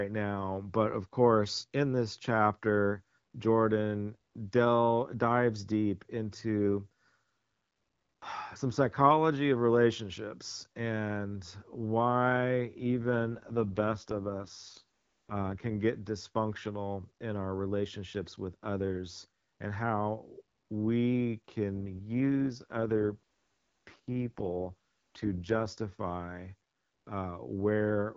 now, but of course, in this chapter, Jordan Dell dives deep into some psychology of relationships and why even the best of us uh, can get dysfunctional in our relationships with others and how we can use other people to justify uh, where